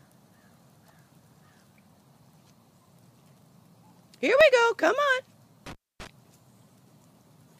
Here we go. Come on.